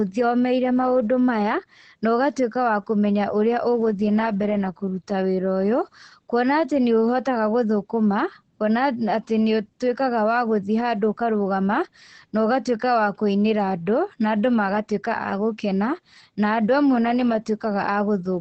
ũthomeire maũndũ maya, na ũgatuĩka wa kũmenya ũrĩa ũgũthiĩ nambere na kũruta wĩra ũyũ, kuona atĩ nĩũhotaga gũthũkũma, ona atĩ nĩũtuĩkaga wa gũthiĩ handũ ũkarũgamma, na ũgatuĩka wa kũinĩra andũ, na andũ magatuĩka a gũkena, na andũ amwe ona nĩ matuĩkaga a gũthũngũtha.